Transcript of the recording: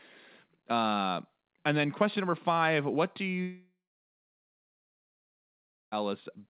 Uh, and then question number five: What do you Ellis